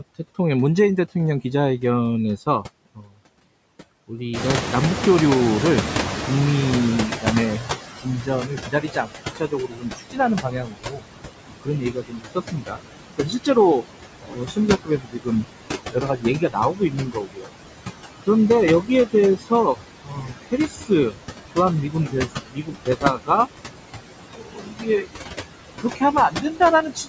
대통령 문재인 대통령 기자회견에서 어, 우리가 남북 교류를 어, 북미 간의 진전을 기다리지 않고 독자적으로 좀 추진하는 방향으로 어, 그런 얘기가 좀 있었습니다. 그래서 실제로 어, 실무자급에서 지금 여러 가지 얘기가 나오고 있는 거고요. 그런데 여기에 대해서 어, 해리스 주한 미군 대, 미국 대사가 어, 이게 그렇게 하면 안 된다라는 취지의